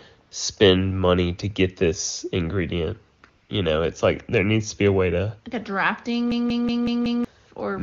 spend money to get this ingredient. You know, it's like there needs to be a way to like a drafting or